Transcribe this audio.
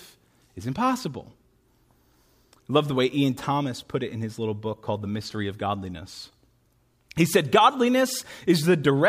is impossible. I love the way Ian Thomas put it in his little book called The Mystery of Godliness. He said, Godliness is the